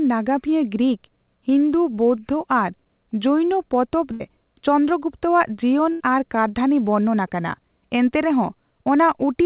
ᱱᱟᱜᱟᱢᱤᱭᱟᱹ ᱜᱨᱤᱠ, ᱦᱤᱱᱫᱩ, ᱵᱳᱣᱫᱷᱚ ᱟᱨ ᱡᱚᱭᱱᱚ ᱯᱚᱛᱚᱵᱨᱮ ᱪᱚᱱᱫᱨᱚᱜᱩᱯᱛᱚ ᱟᱜ ᱡᱤᱭᱚᱱ ᱟᱨ ᱠᱟᱹᱨᱫᱷᱟᱹᱱᱤ ᱵᱚᱨᱱᱚᱱ ᱟᱠᱟᱱᱟ, ᱮᱱᱛᱮ ᱨᱮᱦᱚᱸ ᱚᱱᱟ